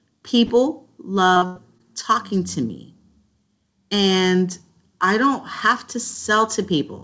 People love talking to me. And I don't have to sell to people.